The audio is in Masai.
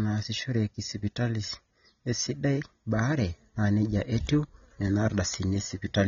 eneasishoreki sipitali esidai obaare naa neija etiu nena ardasini esipitali